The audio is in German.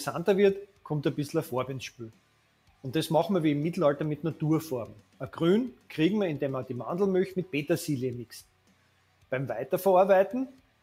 interessanter wird, kommt ein bisschen ein Farbe ins Spiel. Und das machen wir wie im Mittelalter mit Naturformen. Ein Grün kriegen wir, indem wir die Mandelmilch mit Petersilie mixen. Beim Weiterverarbeiten